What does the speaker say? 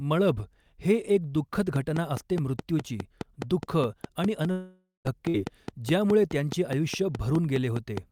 मळभ हे एक दुःखद घटना असते मृत्यूची, दुःख आणि धक्के, ज्यामुळे त्यांचे आयुष्य भरून गेले होते.